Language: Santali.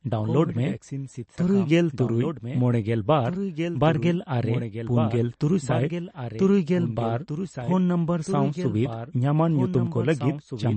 ᱠᱳᱣᱤᱰ ᱣᱮᱠᱥᱤᱱ ᱥᱤᱫ ᱥᱟᱠᱟᱢ ᱰᱟᱣᱩᱱᱞᱳᱰ ᱢᱮ ᱛᱩᱨᱩᱭᱜᱮᱞ ᱛᱩᱨᱩᱭ ,ᱢᱚᱲᱮᱜᱮᱞ ᱵᱟᱨ ,ᱵᱟᱨᱜᱮᱞ ᱟᱨᱮ ,ᱯᱩᱱ ᱜᱮᱞ ,ᱛᱩᱨᱩᱭᱥᱟᱭ ᱛᱩᱨᱩᱭᱜᱮᱞ ᱵᱟᱨ ᱯᱷᱚᱱ ᱱᱚᱢᱵᱚᱨ ᱥᱟᱣ ᱥᱩᱵᱤᱫᱷ